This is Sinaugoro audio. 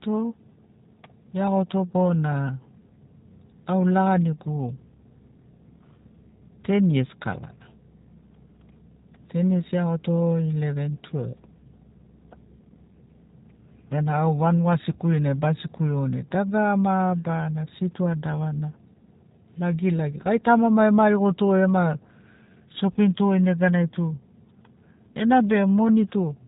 eagoto bona au laganigu ten yas kavana ten yas eagoto ileven twelv bena au vanuga sikurinai ba sikuri goi dagarana mabarana sitoa davana lagilagi gai tamamai emarigoto ema shopinto goi neganai tu enabe moni tu